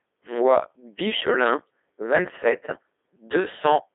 Voie Bichelin, vingt-sept, deux cents